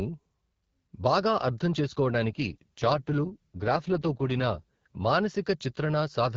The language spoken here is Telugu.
బాగా అర్థం చేసుకోవడానికి చార్టులు, గ్రాఫ్లతో కూడిన మానసిక చిత్రణా